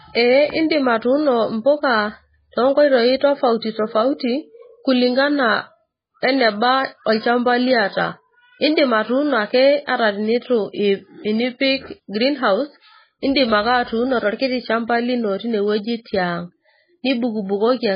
Ee idim atuuno impuka tonkoitoii tofauti tofauti, kulingana eneba olchamba liata. Idim atuuno ake ata tenitu tenipik green house ,idim ake atuuno torkiti shamba lino tinewueji tiang'. Nibukubukoki